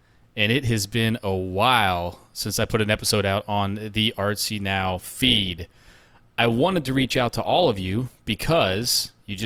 And it has been a while since I put an episode out on the Artsy Now feed. I wanted to reach out to all of you because you